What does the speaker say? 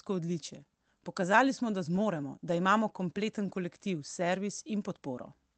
odličje: "Pokazali smo, da zmoremo, da imamo kompleten kolektiv, servis in podporo.